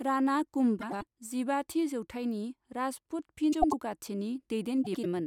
राना कुम्भआ जिबाथि जौथाइनि राजपुत फिनजौगाथिनि दैदेनगिरिमोन।